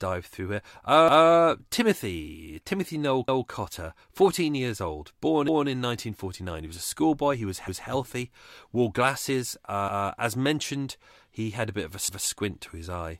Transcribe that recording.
dive through here. Uh, Timothy, Timothy Noel Cotter, 14 years old, born in 1949. He was a schoolboy. He was healthy, wore glasses. Uh, as mentioned, he had a bit of a squint to his eye.